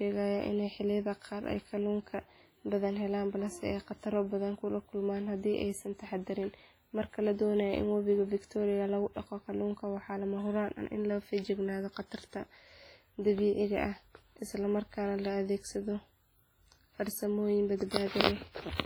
sheegaya in xilliyada qaar ay kalluun badan helaan balse ay khataro badan la kulmaan haddii aysan taxaddarin. Marka la doonayo in wabiga victoria lagu daqo kalluunka waxaa lama huraan ah in laga feejignaado khataraha dabiiciga ah isla markaana la adeegsado farsamooyin badbaado leh.